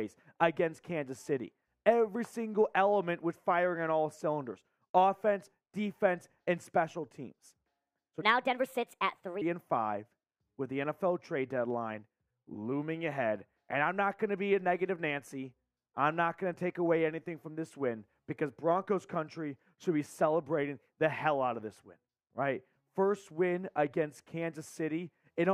against Kansas City. Every single element was firing on all cylinders offense, defense, and special teams. So now Denver sits at three and five with the NFL trade deadline looming ahead. And I'm not going to be a negative Nancy. I'm not going to take away anything from this win because Broncos country should be celebrating the hell out of this win, right? First win against Kansas City in